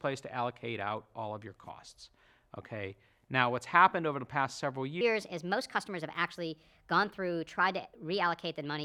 place to allocate out all of your costs. Okay, now what's happened over the past several years is most customers have actually gone through, tried to reallocate the money